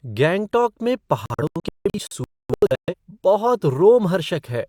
गैंगटॉक में पहाड़ों के बीच सूर्योदय बहुत रोमहर्षक है।